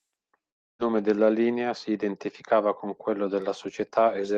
nome della linea si identificava con quello della società